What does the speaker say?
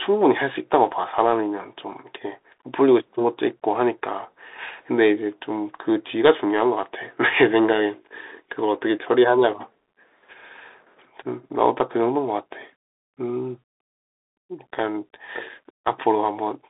충분히 할 수 있다고 봐. 사람이면 좀 이렇게 부풀리고 싶은 것도 있고 하니까. 근데 이제 좀 그 뒤가 중요한 것 같아. 내 생각엔. 그걸 어떻게 처리하냐가. 음, 나도 딱 그 정도인 것 같아. 음, 약간 앞으로 한번